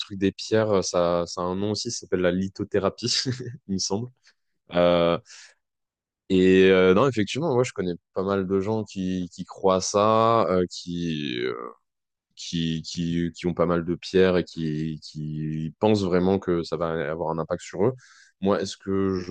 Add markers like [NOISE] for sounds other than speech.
truc des pierres, ça, ça a un nom aussi, ça s'appelle la lithothérapie, [LAUGHS] il me semble. Euh, et euh, non, effectivement, moi, je connais pas mal de gens qui, qui croient à ça, euh, qui... euh, qui, qui, qui ont pas mal de pierres et qui, qui pensent vraiment que ça va avoir un impact sur eux. Moi, est-ce que je